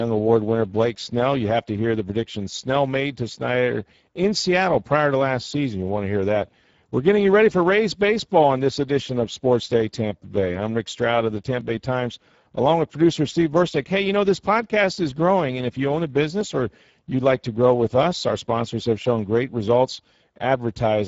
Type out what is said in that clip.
Young Award winner Blake Snell. You have to hear the prediction Snell made to Snyder in Seattle prior to last season. You want to hear that we're getting you ready for Rays baseball in this edition of Sports Day Tampa Bay. I'm Rick Stroud of the Tampa Bay Times, along with producer Steve Burstick. Hey, you know, this podcast is growing, and if you own a business or you'd like to grow with us, our sponsors have shown great results advertising